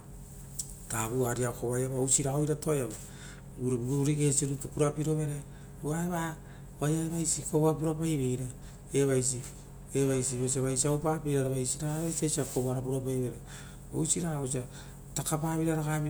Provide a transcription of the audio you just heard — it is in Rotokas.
tavua riakova iava ura oisi raga oiratoa iava oire uva vurigesi rutu purapirovere, uiaeva ora ia kovoara pura paiveira evaisi, evaisi, evaisi vosia vaisiraga evoisi aisiaia kovoarapura paivera,